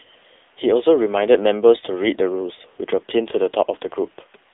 he also reminded members to read the rules which was pinned to the top of the group